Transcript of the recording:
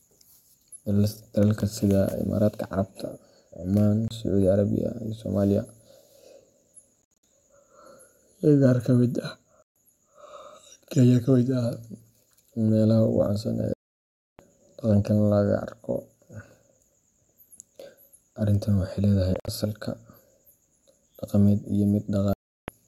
Dalalka sida Imaaraadka Carabta, Cumaan, Sacuudi Carabiya, iyo Soomaaliya iyo qaar Kenya kamid ah meelaha ugu caansan ee dhaqankan laga arko. Arrintan waxay leedahay asalka dhaqameed iyo mid dhaqaale,